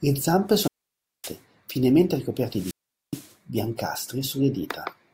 Le zampe finemente ricoperte biancastri sulle dita.